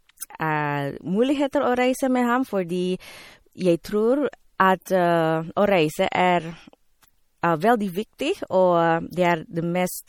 muligheter å reise med ham, fordi jeg tror at å reise er veldig viktig, og det er det mest